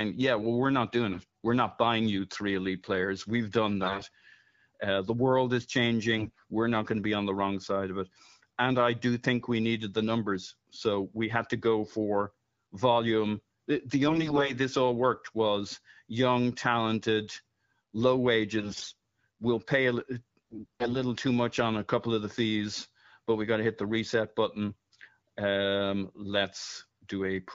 "Yeah, well, we're not doing it. We're not buying you three elite players. We've done that. Uh, the world is changing. We're not going to be on the wrong side of it." And I do think we needed the numbers, so we had to go for volume the, the only way this all worked was young, talented, low wages. We'll pay a, a little too much on a couple of the fees, but we got to hit the reset button. Um, let's do a